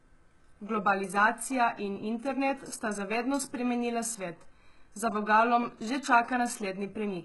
Globalizacija in internet sta za vedno spremenila svet, za vogalom že čaka naslednji premik.